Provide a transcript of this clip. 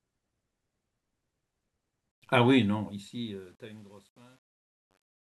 Ah oui, non, ici, tu as une grosse faim, bah, et tu